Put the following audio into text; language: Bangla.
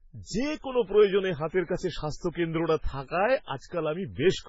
যে কোনও প্রয়োজনে হাতের কাছে স্বাস্থ্যকেন্দ্রটা থাকায় আজকাল আমি বেশ